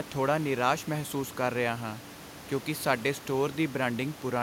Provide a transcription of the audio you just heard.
ਥੋੜ੍ਹਾ ਨਿਰਾਸ਼ ਮਹਿਸੂਸ ਕਰ ਰਿਹਾ ਹਾਂ ਕਿਉਂਕਿ ਸਾਡੇ ਸਟੋਰ ਦੀ ਬ੍ਰਾਂਡਿੰਗ ਪੁਰਾਣੀ